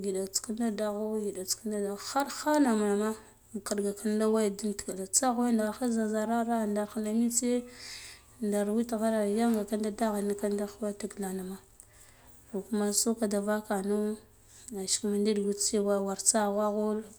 ngiɗats kindo dighen gidets kinde har kha name kiɗga kinda waya tsaghe naha za zarara ndar khine mitse nɗar witghara yan ga kinda daghen niken da klu tikthanama kuna soka da vikumo gashi kuma did guts cewa war tsa gunghi.